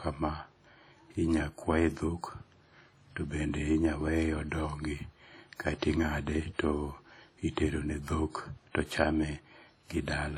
kama inya kwaye dhok to bende inyaweye odongi kaito ing'ade to itero ne dhok to chame gidala.